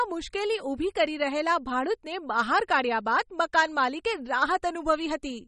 મુશ્કેલી ઊભી કરી રહેલા ભાડૂતને બહાર કાઢ્યા બાદ મકાન માલિકે રાહત અનુભવી હતી.